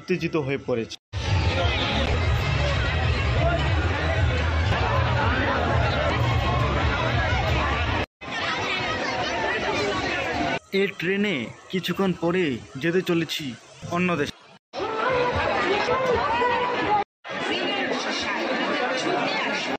উত্তেজিত হয়ে পড়েছে এই ট্রেনে কিছুক্ষণ পরে যেতে চলেছি অন্য দেশে